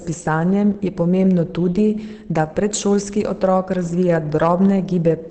s pisanjem, je pomembno tudi, da predšolski otrok razvija drobne gibe